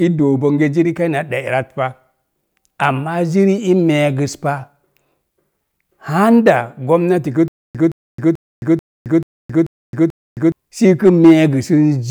i doo bonge ziri kaina ɗe'rat pa, amaa ziri i meegəspa gomnati kə sii kə meegəsən